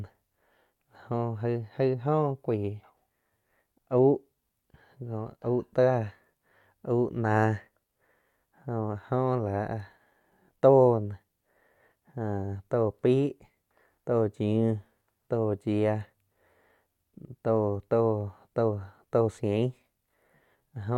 óh gaih-gaih óh cuai aúh kó au táh, auh náh, jo áh jo láh tóh áh tó paig tóh yiuh tóh yiah to-to cien la jo